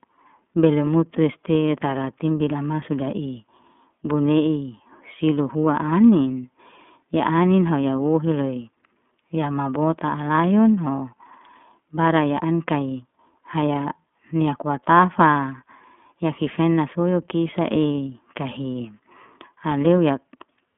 bele mutu tes tara timbe lama suda i bone ei silohua anin, ya aninho ya wohiloy ya mambota halayunhobara ya angkai, haya niak watafa, yakif nai nasoyo kisa ei kahe, haleu yak